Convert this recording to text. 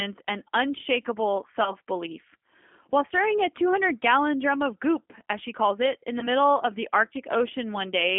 and unshakable self belief while stirring a 200 gallon drum of goop, as she calls it, in the middle of the Arctic Ocean one day